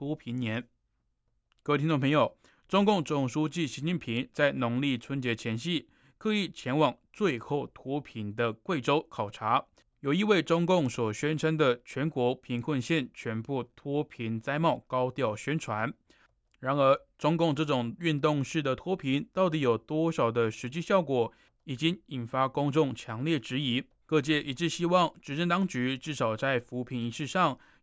脱贫年。各位听众朋友，中共总书记习近平在农历春节前夕，刻意前往最后脱贫的贵州考察，有意为中共所宣称的全国贫困县全部脱贫摘帽高调宣传。然而，中共这种运动式的脱贫，到底有多少的实际效果，已经引发公众强烈质疑。各界一致希望执政当局至少在扶贫一事上